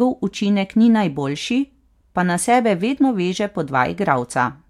učinek ni najboljši, pa na sebe vedno veže po dva igralca.